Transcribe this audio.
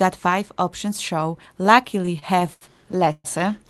Got Five Options show, luckily have Lasse.